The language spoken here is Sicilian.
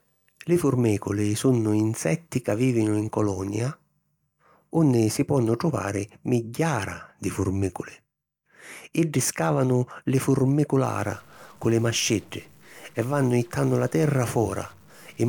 Li furmìculi sunnu insetti ca vìvinu in colonia unni si ponnu truvari migghiara di furmìculi. Iddi scàvanu li furmiculara cu li masciddi e vannu jittannu la terra fora in